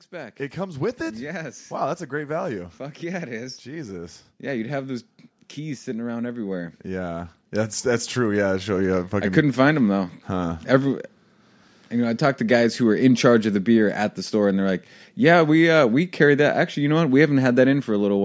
pack. It comes with it. Yes. Wow, that's a great value. Fuck yeah, it is. Jesus. Yeah, you'd have those keys sitting around everywhere. Yeah, that's that's true. Yeah, show you fucking... I couldn't find them though. Huh. Every, you know, I talked to guys who were in charge of the beer at the store, and they're like, "Yeah, we uh, we carry that. Actually, you know what? We haven't had that in for a little